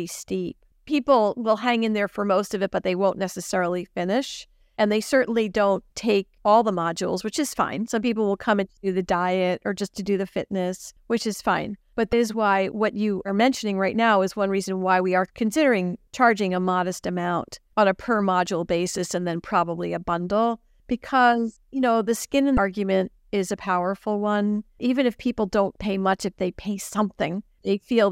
steep. People will hang in there for most of it, but they won't necessarily finish. And they certainly don't take all the modules, which is fine. Some people will come and do the diet or just to do the fitness, which is fine. But is why what you are mentioning right now is one reason why we are considering charging a modest amount on a per module basis and then probably a bundle because, you know, the skin in argument is a powerful one. Even if people don't pay much, if they pay something, they feel